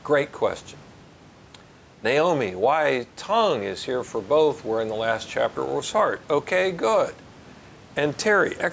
Great question. Naomi, why tongue is here for both? We're in the last chapter, or heart. Okay, good. And Terry,